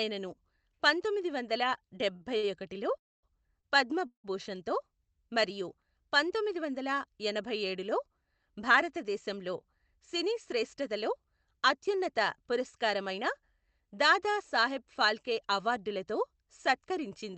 ఆయనను పంతొమ్మిది వందల డబ్బైఒకటిలో పద్మభూషణ్తో మరియు పంతొమ్మిది వందల ఎనభై ఏడులో భారతదేశంలో సినీ శ్రేష్ఠతలో అత్యున్నత పురస్కారమైన దాదా సాహెబ్ ఫాల్కే అవార్డులతో సత్కరించింది.